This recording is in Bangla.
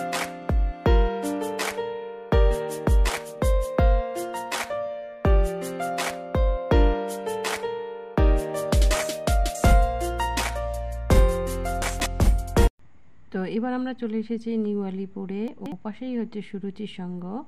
এবার আমরা চলে এসেছি নিউ আলিপুরে ওপাশেই হচ্ছে সুরুচির সঙ্গ